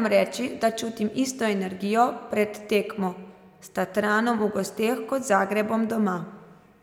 reči, da čutim isto energijo pred tekmo s Tatranom v gosteh kot z Zagrebom doma.